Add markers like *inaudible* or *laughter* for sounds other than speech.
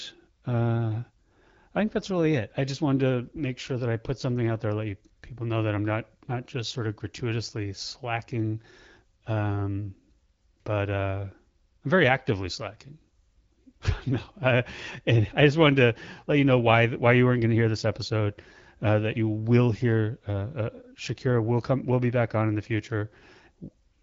uh, I think that's really it. I just wanted to make sure that I put something out there, let you, people know that I'm not, not just sort of gratuitously slacking, um, but uh, I'm very actively slacking. *laughs* no, I, I just wanted to let you know why why you weren't going to hear this episode. Uh, that you will hear uh, uh, Shakira will come will be back on in the future,